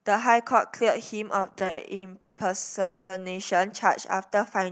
the High Court cleared him of the impersonation charge after finding